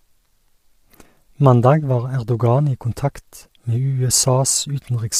Mandag var Erdogan i kontakt med USAs utenriksminister